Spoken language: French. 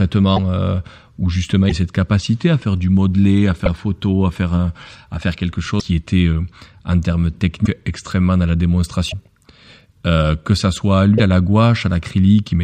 traitement. Euh, où justement cette capacité à faire du modelé, à faire la photo, à faire, à faire quelque chose qui était, euh, en termes techniques, extrêmement dans la démonstration. Euh, que ça soit à l'huile, à la gouache, à l'acrylique, il